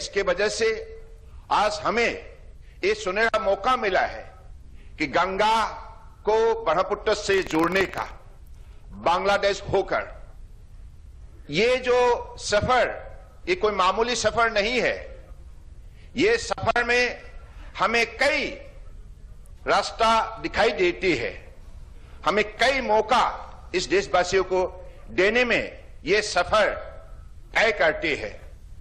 इसके वजह से आज हमें ये सुनहरा मौका मिला है कि गंगा को ब्रह्मपुत्र से जोड़ने का बांग्लादेश होकर ये जो सफर ये कोई मामूली सफर नहीं है ये सफर में हमें कई रास्ता दिखाई देती है हमें कई मौका इस देशवासियों को देने में ये सफर तय करती है